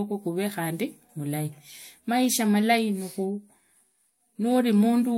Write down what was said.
guvee khandi halai, maisha malai nuri mundu